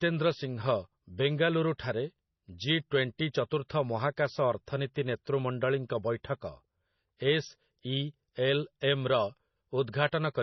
ଜିତେନ୍ଦ୍ର ସିଂହ ବେଙ୍ଗାଲୁରୁ ଠାରେ 'G twenty' ଚତୁର୍ଥ ମହାକାଶ ଅର୍ଥନୀତି ନେତୃମଣ୍ଡଳୀଙ୍କ ବୈଠକ, ଏସ୍‌.ଇ.ଏଲ୍‌.ଏମ୍. ର ଉଦ୍‌ଘାଟନ